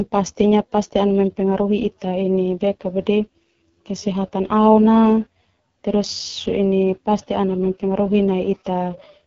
pasti ana mempengaruhi ita kesehatan aona no ana mempengaruhi ita